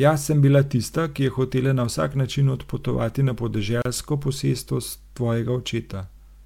Jaz sem bila tista, ki je hotela na vsak način odpotovati na podeželsko posestvo tvojega očeta.